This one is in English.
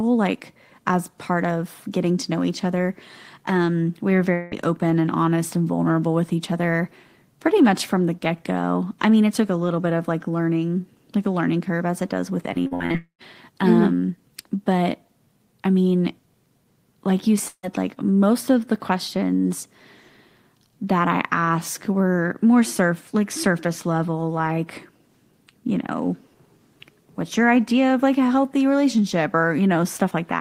like as part of getting to know each other. Um, we were very open and honest and vulnerable with each other pretty much from the get go. I mean, it took a little bit of like learning, like a learning curve as it does with anyone. mm-hmm. Um, but I mean, like you said, like most of the questions that I ask were more surf, like surface level, like, you know, what's your idea of like a healthy relationship or you know stuff like